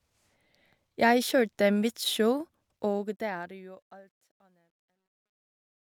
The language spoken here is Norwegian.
- Jeg kjørte mitt show, og det er jo alt annet enn